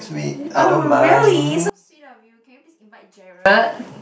oh really so Jerard